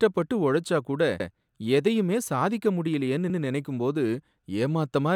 கஷ்டப்பட்டு உழைச்சா கூட எதையுமே சாதிக்க முடியலயேனு நனைக்கும்போது ஏமாத்தமா